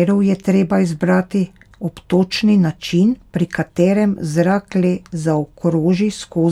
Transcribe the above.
je treba izbrati obtočni način, pri katerem zrak le zaokroži skozi